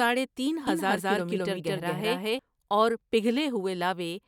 ساڑھے تین ہزار کلومیٹر گہرا ہے اور پگھلے ہوئے لاوے